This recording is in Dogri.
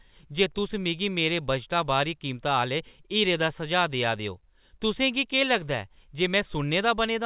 जे तुस मिगी मेरे बजटा बाह्‌री कीमता आह्‌ले हीरे दा सुझाऽ देआ दे ओ! तुसें गी केह् लगदा ऐ जे में सुन्ने दा बने